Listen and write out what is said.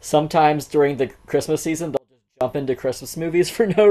sometimes during the Christmas season they'll jump into Christmas movies for no